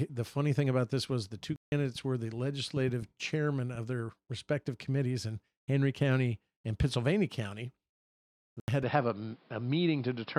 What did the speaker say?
the funny thing about this was the two candidates were the legislative chairman of their respective committees in Henry County and Pittsylvania County. They had to have a, a meeting to determine